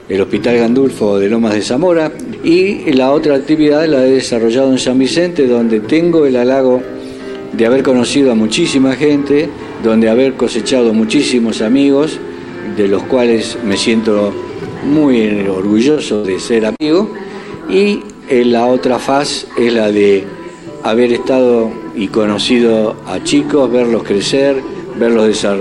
el Hospital Gandulfo de Lomas de Zamora y la otra actividad la he desarrollado en San Vicente, donde tengo el halago de haber conocido a muchísima gente, donde haber cosechado muchísimos amigos, de los cuales me siento muy orgulloso de ser amigo y en eh, la otra faz es la de haber estado y conocido a chicos, verlos crecer, verlos